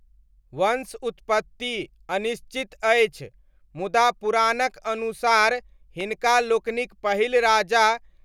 वंश उत्पत्ति अनिश्चित अछि, मुदा पुराणक अनुसार हिनका लोकनिक पहिल राजा